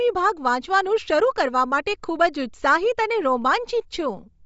ભાગ વાંચવાનું શરૂ કરવા માટે ખૂબ જ ઉત્સાહિત અને રોમાંચિત છું!